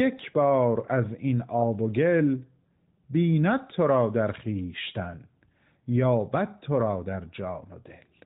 یک بار از این آب و گل بیند تو را در خیشتن بد تو را در جان و دل